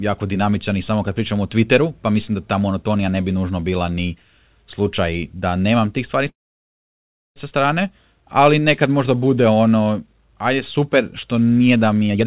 jako dinamičan i samo kad pričamo o Twitteru, pa mislim da ta monotonija ne bi nužno bila ni slučaj da nemam tih stvari sa strane, ali nekad možda bude ono, a je super što nije da mi je jedino